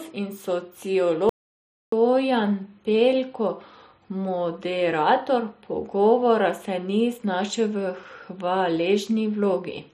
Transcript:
in sociolog Stojan Pelko, moderator pogovora, se ni znašel v hvaležni vlogi.